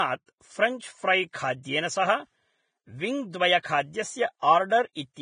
French फ़्रैखाद्येन सह wing द्वयखाद्यस्य आर्डर्